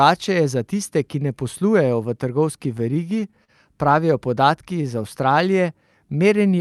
drugače je za tiste, ki ne poslujejo v trgovski verigi, pravijo podatki iz Avstralije, merjeni